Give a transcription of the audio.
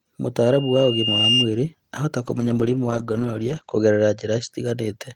Mũtaalamu wa ũgima wa mwĩrĩ ahota kũmenya mũrimũ wa gonorrhea kũgerera njĩra citiganĩte